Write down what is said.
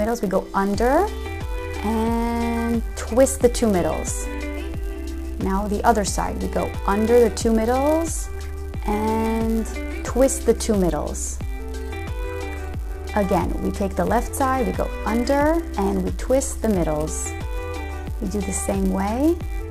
middles, we go under and twist the two middles. Now the other side, we go under the two middles and twist the two middles. Again, we take the left side, we go under and we twist the middles. We do the same way